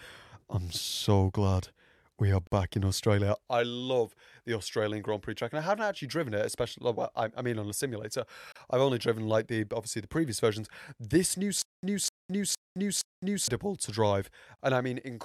I'm so glad we are back in Australia. I love the Australian Grand Prix track, and I haven't actually driven it, especially well, I, I mean on a simulator. I've only driven like the obviously the previous versions. This new incredible to drive, and I mean